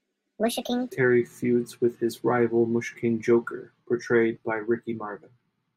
Mushiking Terry feuds with his rival Mushiking Joker, portrayed by Ricky Marvin.